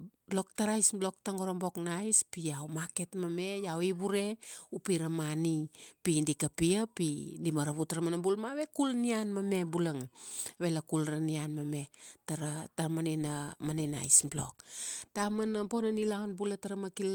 block tara ice block tago ra bok na ice, pi iau market mame iau ivure, upi ra mani pi di kapia pi di maravut ra mana bul ma ave kul nian mame bulanga. Avela kul ra nian mame. Tara, tara mani na mani na ice block. Damana bona nilaun bula tara makilalat